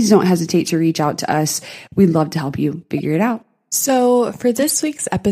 don't hesitate to reach out to us. We'd love to help you figure it out. So, for this week's